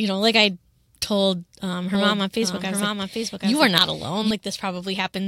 you know, like I told um, her mom on Facebook, I was like, you are not alone. Like, this probably happens